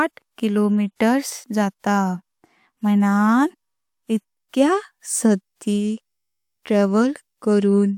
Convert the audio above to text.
kilo metres जाता म्हूनां इतक्या साड्डि ट्रॅव्हल करुं